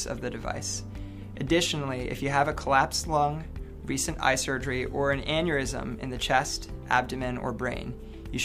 of the device. Additionally, if you have a collapsed lung, recent eye surgery, or an aneurysm in the chest, abdomen, or brain, you